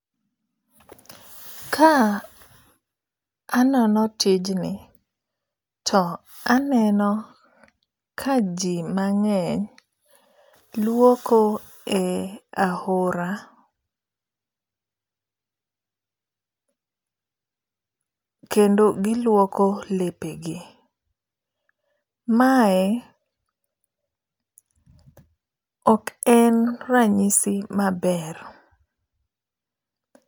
Ka anono tijni to aneno ka ji mang'eny luoko e ahora kendo giluoko lepe gi. Mae ok en ranyisi maber.